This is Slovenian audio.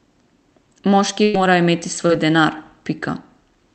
Moški mora imeti svoj denar, pika.